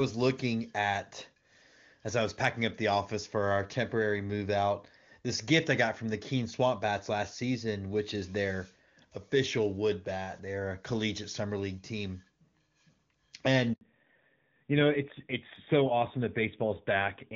was looking at, as I was packing up the office for our temporary move out, this gift I got from the Keene Swamp Bats last season, which is their official wood bat. They're a collegiate summer league team. And you know, it's it's so awesome that baseball's back